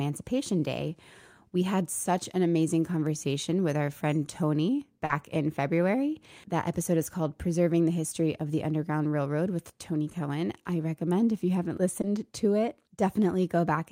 Emancipation Day. We had such an amazing conversation with our friend Tony back in February. That episode is called Preserving the History of the Underground Railroad with Tony Cohen. I recommend if you haven't listened to it, definitely go back